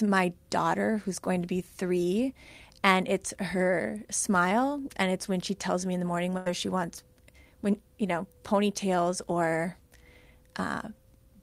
my daughter who's going to be three, and it's her smile, and it's when she tells me in the morning whether she wants, when you know, ponytails or uh,